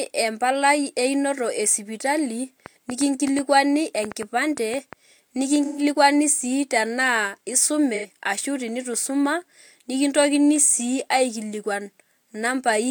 empalai einoto esipitali nikingilikuani enkipande nikingilikuani sii tenaa isume ashu tenitu isuma nikintokini sii aikilikuan nambai